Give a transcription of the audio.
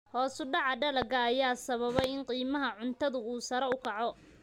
Hoos u dhaca dalagga ayaa sababa in qiimaha cuntadu uu sare u kaco.